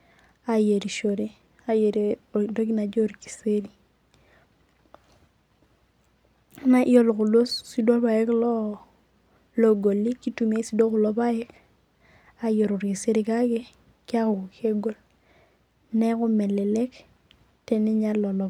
ayierishore ayierie entoki naji orkeseri yiolo kuldo paek ogoli kitumia sinche kulo paek ayierie orkeseri neaku melelek teninyal